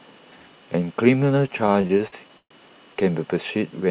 and criminal charges can be pursued